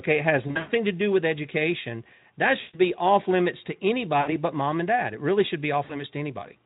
okay, it has nothing to do with education. That be off limits to anybody but mom and dad. It really should be off limits to anybody.